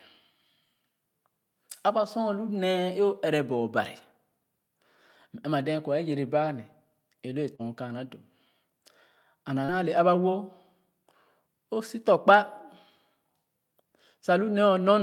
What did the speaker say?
bor Bari m ɛn-ma dee kɔ é yɛrɛ ba ne é lo a tɔn kaana dum and a na le aba woh o si tɔ̃ kpa sa lu nee o nɔr